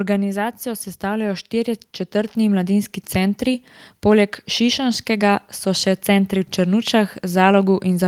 Organizacijo sestavljajo štirje četrtni mladinski centri, poleg šišenskega so še centri v Črnučah, Zalogu in